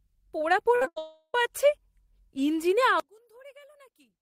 পোড়া পোড়া পাচ্ছি। ইঞ্জিনে আগুন ধরে গেল নাকি?